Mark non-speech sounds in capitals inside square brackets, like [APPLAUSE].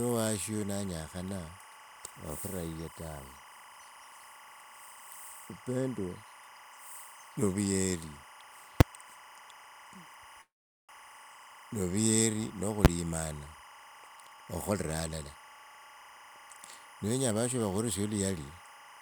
washo nanyakhananga, [NOISE] wafurahiya tawe upendo novuyeli nokhulimana, okhukhora alala. Ni venya avasho vakhwelesie luyali,